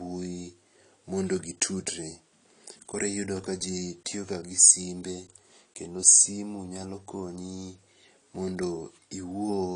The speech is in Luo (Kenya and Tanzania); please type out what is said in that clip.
mbui mondo gitudre koro iyudo ka jii tiyoga gi simbe kendo simu nyalo konyi mondo iwuo